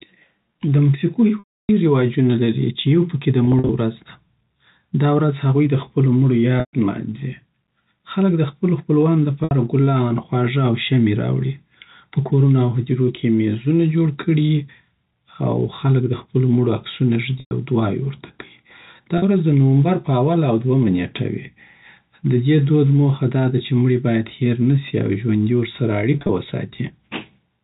د مکسیکو هیواد ډیر رواجونه لری چی یو پکی د مړو ورځ ده دا ورځ هغوی د خپلو مړو یاد لمانځي خلک د خپلو خپلوانو دپاره ګلان، خواږه، او شمعې راوړي. په کورونو او هدیرونو کې یې میزونه جوړ کړي یی او خلک د خپلو مړو عکسونه ږدي او دعاوې ورته کوي. دا ورځ د نومبر په اوله او دویمه نیټه وي. د دې دود موخه دا ده چې مړه باید هېره نشي او ژوندي ورسره اړیکه وساتي.